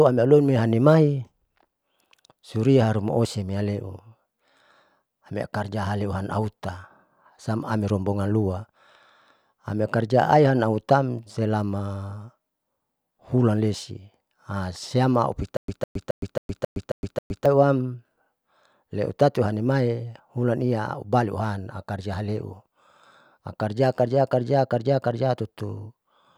amialoni mai suria haruma osie maleu amieh karja haleuan auta siam amirombongan lua ami akarja aian lautam silama hulan lesi siam aui aihuam lautati hanimaie hulan iaaubaluan aukarja haleu akarja karja karja karja tutu.